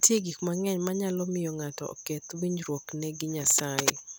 Nitie gik mang'eny manyalo miyo ng'ato oketh winjruokne gi Nyasaye.